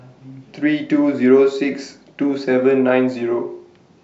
three two Zero six two seven nine Zero